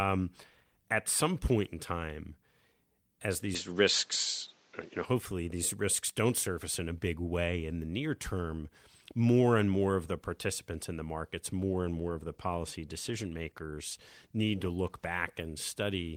Um, at some point in time, as these risks, you know, hopefully these risks don't surface in a big way in the near term. More and more of the participants in the markets, more and more of the policy decision makers need to look back and study